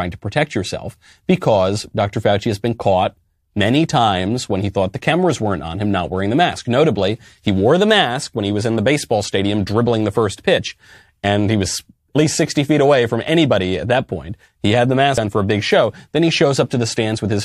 trying to protect yourself because Dr. Fauci has been caught many times when he thought the cameras weren't on him not wearing the mask. Notably, he wore the mask when he was in the baseball stadium dribbling the first pitch, and he was least 60 feet away from anybody at that point. He had the mask on for a big show. Then he shows up to the stands with his